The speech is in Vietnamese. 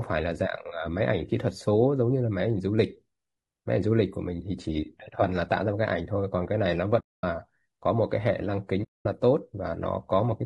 phải là dạng ờ, máy ảnh kỹ thuật số giống như là máy ảnh du lịch mấy ảnh du lịch của mình thì chỉ thuần là tạo ra một cái ảnh thôi còn cái này nó vẫn là có một cái hệ lăng kính là tốt và nó có một cái